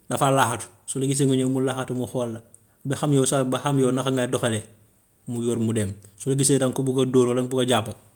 dafa laqatu su la gisee nga ñëw mu laqatu mu xool la ba xam yow sa ba xam yow naka ngay doxalee mu yooru mu dem, su gisee danga ko bugg a dóor walla nga bugga jàpp